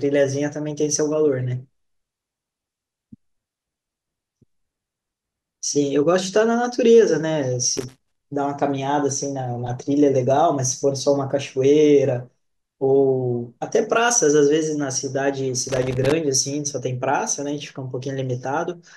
trilhazinha também tem seu valor, né? Sim, eu gosto de estar na natureza, né? Se dar uma caminhada assim na, na trilha é legal, mas se for só uma cachoeira ou até praças, às vezes na cidade, cidade grande assim, só tem praça, né? A gente fica um pouquinho limitado,